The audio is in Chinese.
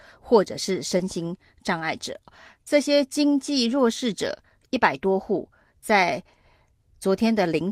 或者是身心障碍者，这些经济弱势者，一百多户在昨天的凌